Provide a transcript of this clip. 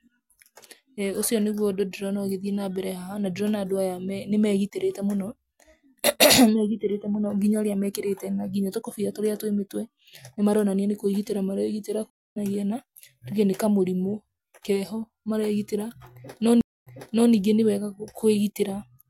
eeh ũcio nĩguo ũndũ ndírona ũgĩthiĩ nambere haha na ndĩrona andũ aya me nĩmegitĩrĩte mũno, nĩmegitĩrĩte mũno nginya ũrĩa mekĩrĩte nanginya tũkobia tũrĩa twĩ mĩtwe, nĩmaronania nĩ kwĩgitĩra maregitĩra kumanagia na, tuge nĩ kamũrimũ keho, maregitĩra, no ningĩ nĩ wega kwĩgitĩra